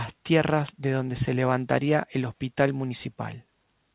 tierras en donde se levantaría el hospital municipal.